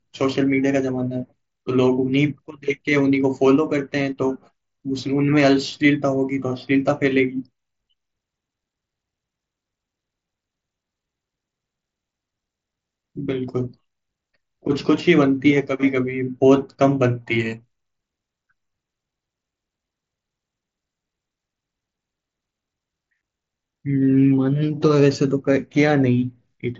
social media का जमाना है तो लोग उन्हीं को देख के उन्हीं को फॉलो करते हैं तो उस उनमें अश्लीलता होगी तो अश्लीलता फैलेगी बिल्कुल कुछ कुछ ही बनती है कभी कभी बहुत कम बनती है हम्म, मन तो वैसे तो कर, किया नहीं